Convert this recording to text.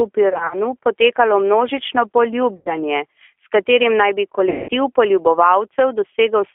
v Piranu potekalo množično poljubljanje, s katerim naj bi kolektiv poljubovalcev dosegel